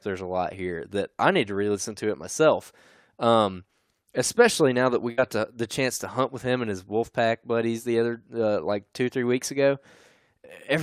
there's a lot here that I need to re listen to it myself. Um, especially now that we got to, the chance to hunt with him and his wolf pack buddies the other, uh, like two, three weeks ago